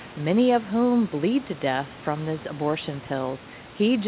many of whom bleed to death from these abortion pills. He